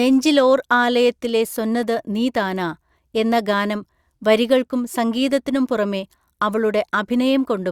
നെഞ്ചിൽ ഓർ ആലയത്തിലെ സൊന്നത് നീ താനാ എന്ന ഗാനം വരികൾക്കും സംഗീതത്തിനും പുറമെ അവളുടെ അഭിനയം കൊണ്ടും